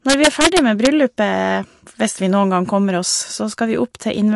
Når vi er ferdig med bryllupet, hvis vi noen gang kommer oss, så skal vi opp til